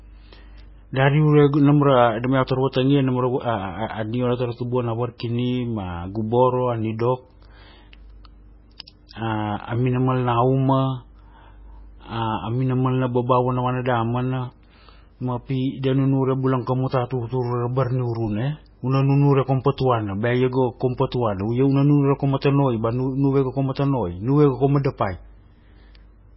dari urege nam ra nam iau tar vatangia nam ra nioro tara tubuan a varkinim, a guboro, a nidok, a, a minamal na uma, a, a minamal na babau vanvana damana, ma pi da nunure bulang kamua ta turtur ure ra barniuruna e? Ma una nunure kaum patuana bea ia go kaum patuana. U ia una nunure koum matanoi ba nuve go koum motonoi. Nuve go koum madapai.